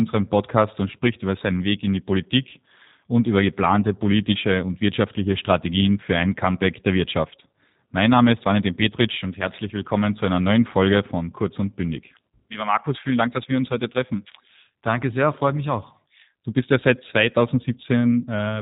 unserem Podcast und spricht über seinen Weg in die Politik und über geplante politische und wirtschaftliche Strategien für ein Comeback der Wirtschaft. Mein Name ist Valentin Petritsch und herzlich willkommen zu einer neuen Folge von Kurz und Bündig. Lieber Markus, vielen Dank, dass wir uns heute treffen. Danke sehr, freut mich auch. Du bist ja seit 2017 äh,